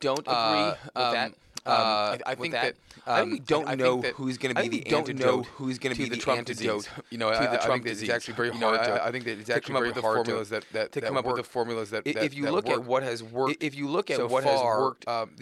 don't agree um, uh, with that. Um, I, I think that I think we don't know who's going to be the antidote to the Trump disease. You know, I, I think that it's actually very hard to to come up with the formulas that that that work. If you look at what has worked